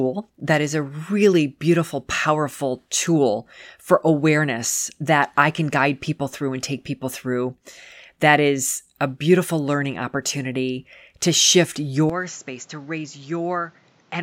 tool that is a really beautiful, powerful tool for awareness that I can guide people through and take people through. That is a beautiful learning opportunity to shift your space, to raise your